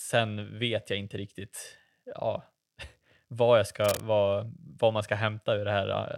sen vet jag inte riktigt, ja, vad, jag ska, vad, vad man ska hämta ur det här eh,